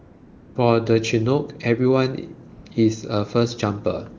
for the Chinook everyone is a first jumper